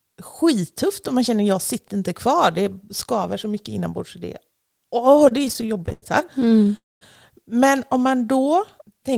skittufft och man känner jag sitter inte kvar. Det skaver så mycket inombords. Det, åh, det är så jobbigt här. Mm. Men om man då